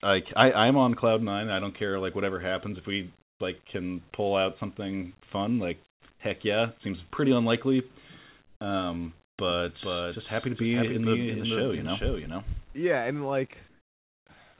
like I, I'm on cloud nine. I don't care like whatever happens. If we like can pull out something fun, like heck yeah, it seems pretty unlikely. Um, but just happy to be in the in the show, you know. Yeah, and like